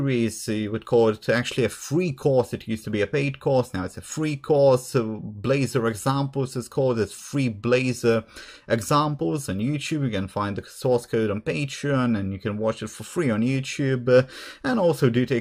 series, you would call it actually a free course. It used to be a paid course, now it's a free course. So Blazor Examples is called, it's free Blazor Examples on YouTube. You can find the source code on Patreon, and you can watch it for free on YouTube, and also do take